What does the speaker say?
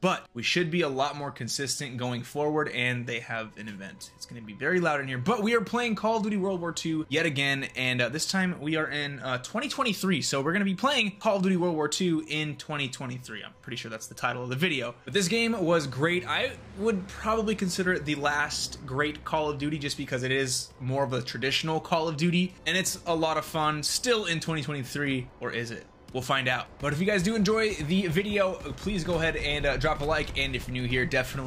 but we should be a lot more consistent going forward and they have an event. It's gonna be very loud in here, but we are playing Call of Duty World War II yet again. And uh, this time we are in uh, 2023. So we're gonna be playing Call of Duty World War II in 2023. I'm pretty sure that's the title of the video, but this game was great. I would probably consider it the last great Call of Duty just because it is more of a traditional Call of Duty and it's a lot of fun still in 2023, or is it? We'll find out. But if you guys do enjoy the video, please go ahead and uh, drop a like. And if you're new here, definitely